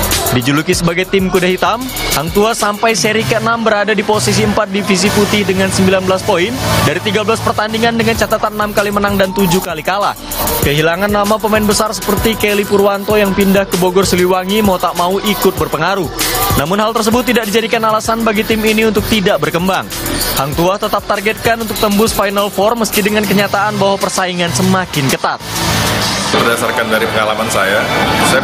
Dijuluki sebagai tim kuda hitam, Hang Tua sampai seri ke-6 berada di posisi 4 divisi putih dengan 19 poin dari 13 pertandingan dengan catatan 6 kali menang dan 7 kali kalah. Kehilangan nama pemain besar seperti Kelly Purwanto yang pindah ke Bogor Siliwangi mau tak mau ikut berpengaruh. Namun hal tersebut tidak dijadikan alasan bagi tim ini untuk tidak berkembang. Hang Tua tetap targetkan untuk tembus Final Four meski dengan kenyataan bahwa persaingan semakin ketat. Berdasarkan dari pengalaman saya, saya